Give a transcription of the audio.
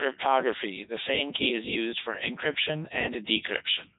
cryptography the same key is used for encryption and decryption.